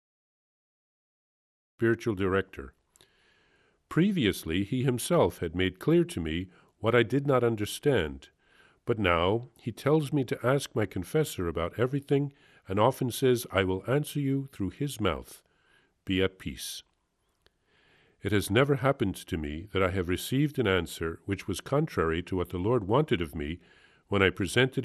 until the moment when he gave me a spiritual director. Previously, he himself had made clear to me what I did not understand, but now he tells me to ask my confessor about everything and often says, I will answer you through his mouth be at peace. It has never happened to me that I have received an answer which was contrary to what the Lord wanted of me when I presented